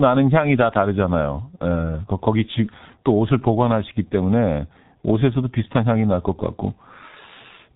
나는 향이 다 다르잖아요. 예. 거기 집 또 옷을 보관하시기 때문에 옷에서도 비슷한 향이 날 것 같고